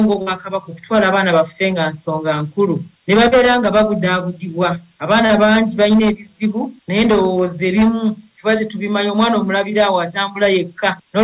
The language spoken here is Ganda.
ng'obwakabaka okutwala abaana baffe nga nsonga nkulu ne babeera nga babudaabudibwa abaana bangi balina ebizibu naye ndowooza ebimu kuba tetubimanyi omwana omulabira awo atambula yekka